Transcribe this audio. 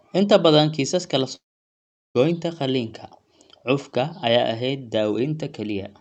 Inta badan kiisaska la goynta qaliinka (saarida) cufka ayaa ahayd daawaynta kaliya.